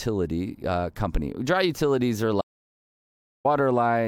utility uh, company. Dry utilities are like water lines,